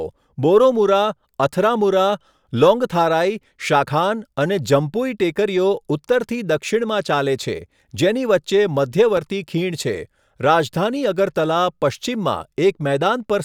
બોરોમુરા, અથરામુરા, લોંગથારાઇ, શાખાન અને જમ્પુઇ ટેકરીઓ ઉત્તરથી દક્ષિણમાં ચાલે છે, જેની વચ્ચે મધ્યવર્તી ખીણ છે, રાજધાની અગરતલા પશ્ચિમમાં એક મેદાન પર